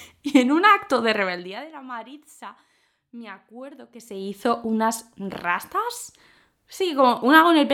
y en un acto de rebeldía de la Maritza, me acuerdo que se hizo unas rastas. Sí, como un hago en el